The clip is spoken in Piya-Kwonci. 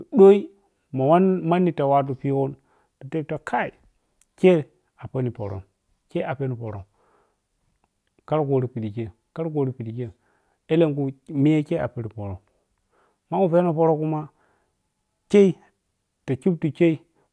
doi mani tawattupigon tebta kai chei a pen poron chei a pen poron karku war pidi chei, karku wor pidi chei elenkei miyachei a pen poro, maku peno poro kuma chei ti chippi chei